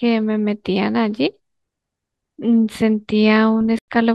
que me metían allí, mm, Sentía un escalofrío